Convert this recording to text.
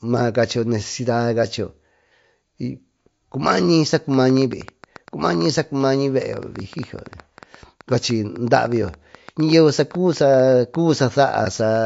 mayo cachiyo necesida cachi maayo cumañi sa cumañi vi cumañi samañi vee ijole cuachino aviyo ñayeve sacuvi sacuvisa saa.